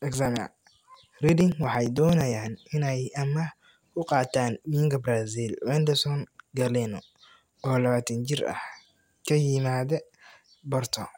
Examiner) Reading waxay doonayaan inay amaah ku qaataan winga Brazil Wenderson Galeno, oo 21 jir ah, ka yimaada Porto.